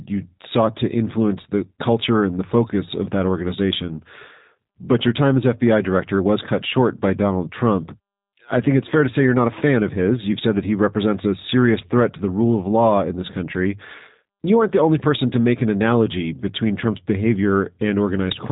you sought to influence the culture and the focus of that organization. But your time as FBI director was cut short by Donald Trump. I think it's fair to say you're not a fan of his. You've said that he represents a serious threat to the rule of law in this country. You aren't the only person to make an analogy between Trump's behavior and organized